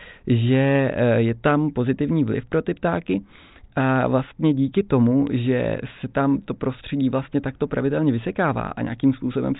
že eh, je tam pozitivní vliv pro ty ptáky, a vlastně díky tomu, že se tam to prostředí vlastně takto pravidelně vysekává a nějakým způsobem